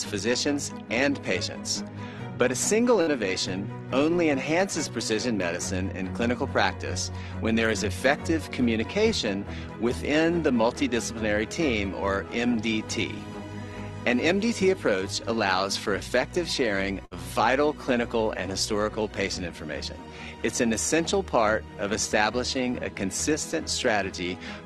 physicians, and patients. But a single innovation only enhances precision medicine in clinical practice when there is effective communication within the multidisciplinary team, or MDT. An MDT approach allows for effective sharing of vital clinical and historical patient information. It's an essential part of establishing a consistent strategy